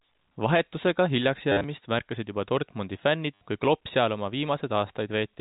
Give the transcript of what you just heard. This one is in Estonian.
Vahetusega hiljaks jäämist märkasid juba Dortmundi fännid, kui Klopp seal oma viimased aastaid veetis.